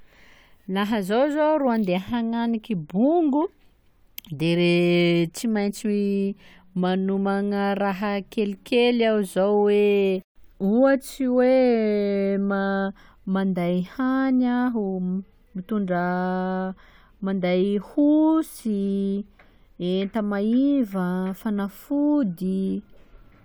Laha zaho zô rô ndeha hagnaniky bongo de re- tsy maintsy manomagna raha kelikely aho zao hoe: ohatsy hoe ma- manday hany aho, mitondra manday hosy, enta mahiva, fanafody.